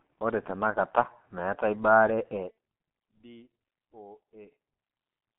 Ore tenakata metae bare e (DOA)